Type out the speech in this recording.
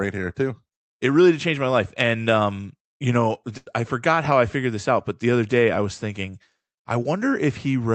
right here too. It really did change my life, and um, you know, I forgot how I figured this out, but the other day I was thinking, I wonder if he